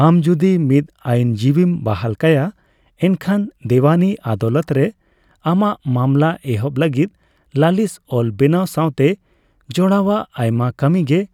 ᱟᱢ ᱡᱩᱫᱤ ᱢᱤᱫ ᱟᱹᱭᱤᱱ ᱡᱤᱵᱤᱢ ᱵᱟᱦᱟᱞ ᱠᱟᱭᱟ, ᱮᱱᱠᱷᱟᱱ ᱫᱮᱣᱟᱱᱤ ᱟᱫᱟᱞᱚᱛ ᱨᱮ ᱟᱢᱟᱜ ᱢᱟᱢᱞᱟ ᱮᱦᱚᱵ ᱞᱟᱹᱜᱤᱫ ᱞᱟᱹᱞᱤᱥ ᱚᱞ ᱵᱮᱱᱟᱣ ᱥᱟᱣᱛᱮ ᱡᱚᱲᱟᱣᱟᱜ ᱟᱭᱢᱟ ᱠᱟᱹᱢᱤᱜᱮ